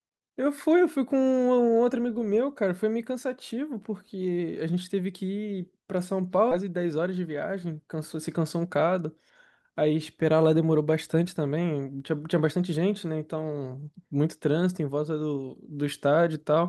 eu fui, eu fui com um outro amigo meu, cara. Foi meio cansativo, porque a gente teve que ir pra São Paulo, quase 10 horas de viagem, cansou, se cansou um bocado. Aí esperar lá demorou bastante também. Tinha, tinha bastante gente, né? Então, muito trânsito em volta do, do estádio e tal.